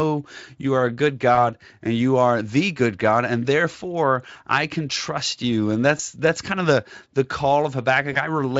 you are a good God and you are the good God. And therefore, I can trust you. And that's, that's kind of the, the call of Habakkuk. I relate